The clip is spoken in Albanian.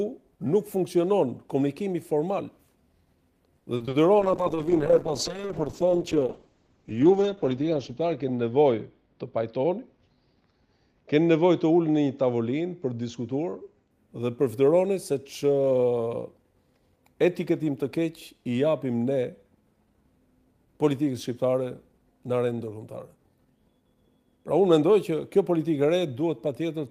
nuk funksionon komunikimi formal dhe dëderon ata të vinë herë pasere për të thonë që juve, politikan shqiptare, kënë nevojë të pajtoni, keni nevoj të ullë një tavolin për diskutuar dhe përfëtëroni se që etiketim të keq i japim ne politikës shqiptare në arenë ndërkëntare. Pra unë mendoj që kjo politikë re duhet pa tjetër